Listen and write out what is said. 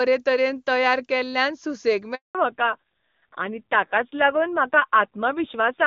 बरेतरेन तयार केल्ल्यान सुसेग म्हाका, आनी ताकाच लागून म्हाका आत्मविश्वासान